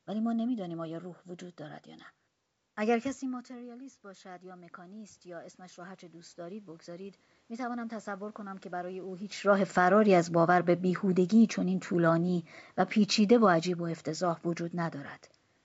ولی ما نمیدانیم آیا روح وجود دارد یا نه اگر کسی ماتریالیست باشد یا مکانیست یا اسمش را هرچه دوست دارید بگذارید میتوانم تصور کنم که برای او هیچ راه فراری از باور به بیهودگی این طولانی و پیچیده و عجیب و افتضاح وجود ندارد